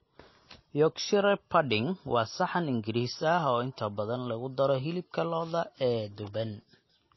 Yorkshire pudding waa saxan Ingiriis ah oo inta badan lagu daro hilibka lo'da ee duban.